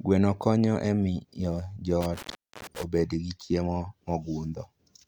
Gweno konyo e miyo joot obed gi chiemo mogundho.